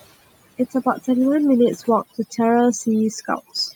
It's about thirty one minutes' Walk to Terror Sea Scouts